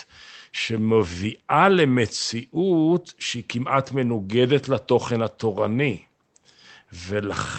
שמביאה למציאות שהיא כמעט מנוגדת לתוכן התורני. ולכן